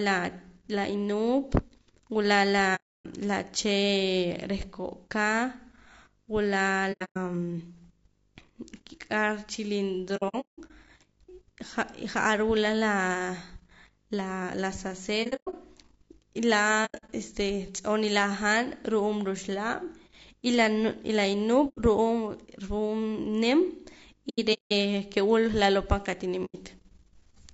laa la inuup wula laa la chee' reh kooka wula laa kiq'ar chilindron y ja'ar wila laa la sa cedro y laa tz'oo' nila' han ru'uum ruxlaam y la nu y la inuup ru'uum ru'uum nim y ree' ke wula laloo' pan qatinimiit